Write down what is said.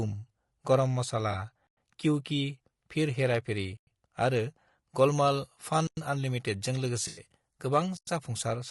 गरम मसाला, क्यों की, फिर हेरा फेरी आरो गोलमाल: फ'न आनलिमिटेडजों लोगोसे गोबां जाफुंसार